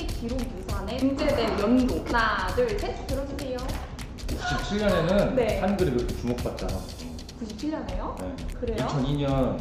기록 유산에 등재된 연도. 하나, 둘, 셋 들어주세요. 97년에는 네. 한글이 그렇게 주목받잖아. 97년에요? 네. 그래요? 2002년